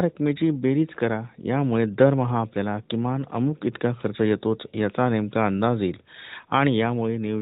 रकमेची बेरीज करा यामुळे दरमहा आपल्याला किमान अमुक इतका खर्च येतोच याचा नेमका अंदाज येईल आणि यामुळे नियोजन